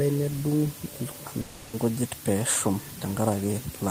nedung iltung'anak inkujit peeshom tenkareki